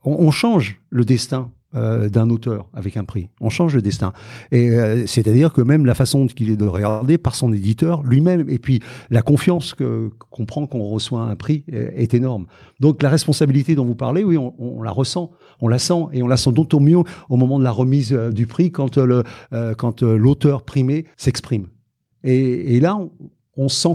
on, change le destin euh, d'un auteur avec un prix. On change le destin. Et euh, c'est-à-dire que même la façon qu'il est de regarder par son éditeur lui-même, et puis la confiance que qu'on prend qu'on reçoit un prix est, énorme. Donc la responsabilité dont vous parlez, oui, on, la ressent, on la sent, et on la sent d'autant mieux au moment de la remise euh, du prix quand le quand l'auteur primé s'exprime. Et, et là, on sent